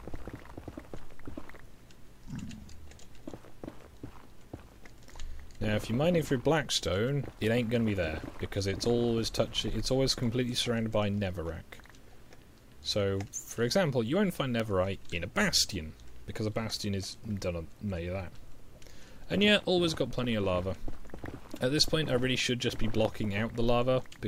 you through Blackstone, it ain't going to be there because it's always touch. It's always completely surrounded by Netherrack. So, for example, you won't find Netherite in a bastion because a bastion is done on made of that. And yeah, always got plenty of lava. At this point, I really should just be blocking out the lava